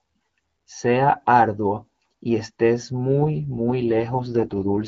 Sea arduo y estés muy, muy lejos de tu dulce